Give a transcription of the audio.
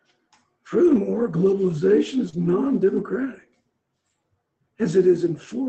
Furthermore, globalization is non-democratic, as it is enforced